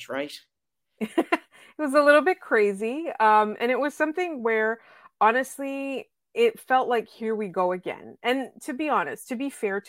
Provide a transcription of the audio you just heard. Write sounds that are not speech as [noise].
Right? [laughs] it was a little bit crazy, um, and it was something where honestly it felt like here we go again. And to be honest, to be fair to